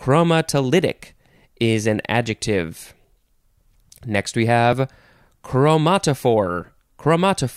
chromatolytic is an adjective. Next we have chromatophore. Chromatophore